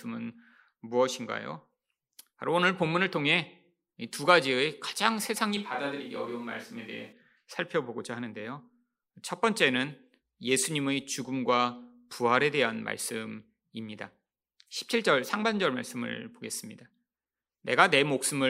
말씀은 무엇인가요? 바로 오늘 본문을 통해 두 가지의 가장 세상이 받아들이기 어려운 말씀에 대해 살펴보고자 하는데요. 첫 번째는 예수님의 죽음과 부활에 대한 말씀입니다. 17절 상반절 말씀을 보겠습니다. 내가 내 목숨을